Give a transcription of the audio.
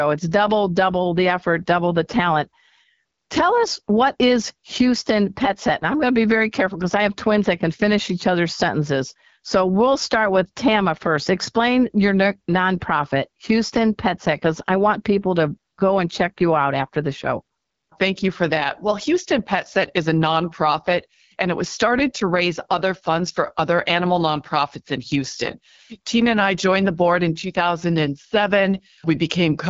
It's double, double the effort, double the talent. Tell us what is Houston Pet Set? And I'm going to be very careful because I have twins that can finish each other's sentences. So we'll start with Tama first. Explain your nonprofit, Houston Pet Set, because I want people to go and check you out after the show. Thank you for that. Well, Houston Pet Set is a nonprofit and it was started to raise other funds for other animal nonprofits in Houston. Tena and I joined the board in 2007. We became